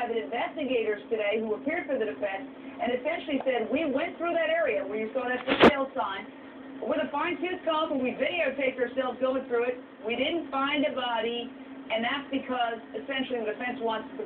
private investigators today who appeared for the defense and essentially said, we went through that area where you saw that for sale sign, with a fine tooth comb and we videotaped ourselves going through it. We didn't find a body, and that's because essentially the defense wants to